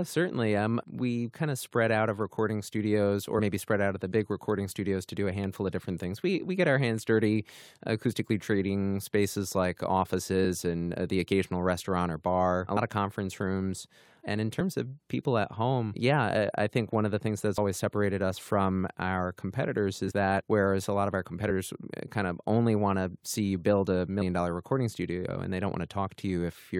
certainly um, we kind of spread out of recording studios or maybe spread out of the big recording studios to do a handful of different things we, we get our hands dirty acoustically treating spaces like offices and uh, the occasional restaurant or bar a lot of conference rooms and in terms of people at home, yeah, I think one of the things that's always separated us from our competitors is that whereas a lot of our competitors uh, kind of only want to see you build a million dollar recording studio and they don't want to talk to you if